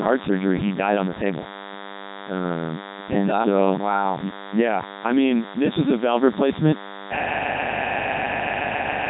heart surgery, he died on the table. Um, and di- so, wow, yeah. I mean, this was a valve replacement